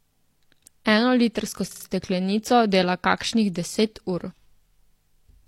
Eno litrsko steklenico dela kakšnih deset ur.